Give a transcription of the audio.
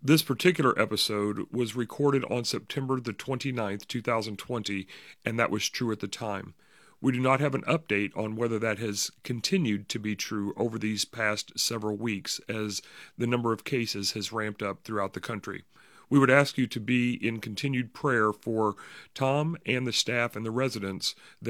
This particular episode was recorded on September the 29th, 2020, and that was true at the time. We do not have an update on whether that has continued to be true over these past several weeks as the number of cases has ramped up throughout the country. We would ask you to be in continued prayer for Tom and the staff and the residents